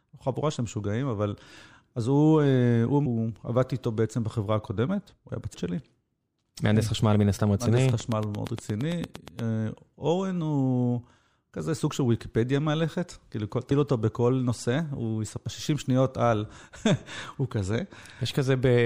חבורה של משוגעים, אבל... אז הוא, הוא, הוא עבדתי איתו בעצם בחברה הקודמת, הוא היה בצוות שלי. מהנדס חשמל מן הסתם רציני. מהנדס חשמל מאוד רציני. אה, אורן הוא כזה סוג של ויקיפדיה מהלכת, כאילו תתקיל אותו בכל נושא, הוא יספר 60 שניות על, הוא כזה. יש כזה ב...